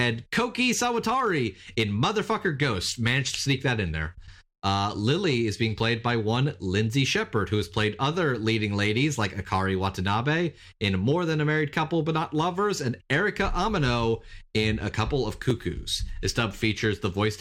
and Koki Sawatari in Motherfucker Ghost. Managed to sneak that in there. Uh, Lily is being played by one Lindsay Shepard, who has played other leading ladies like Akari Watanabe in More Than a Married Couple But Not Lovers and Erika Amino in A Couple of Cuckoos. This dub features the voice